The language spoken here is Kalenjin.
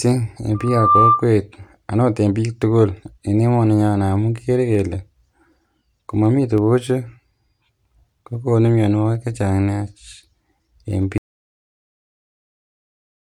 en biik ab kokwet anan ot en biik tukul en emoninyon amun kikere kele komomi tukuchu kokonu mionwokik chechang nea en